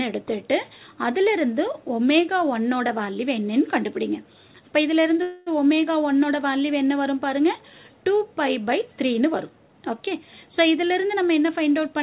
எடுத்துட்டு அதிலிருந்து ஒமேகா ஒன்னோட வேல்யூ என்னன்னு கண்டுபிடிங்க இப்போ இதிலிருந்து ஒமேகா ஒன்னோட வேல்யூ என்ன வரும் பாருங்க டூ பை பை த்ரீனு வரும் ஓகே ஸோ இதிலிருந்து நம்ம என்ன ஃபைண்ட் அவுட்